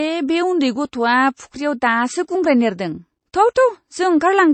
बै उन्दै गथ'आ फुख्रियाव दासो गुंग्राय नेरदों। थौ थौ जों ओंखारलांदिनि!